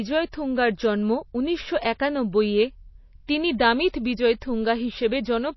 বিজয়থুঙ্গার জন্ম ঊনিশশো একানব্বই এ, তিনি দামিথ বিজয়থুঙ্গা হিসেবে